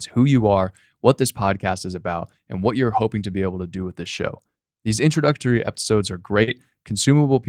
who you are, what this podcast is about, and what you're hoping to be able to do with this show. These introductory episodes are great consumable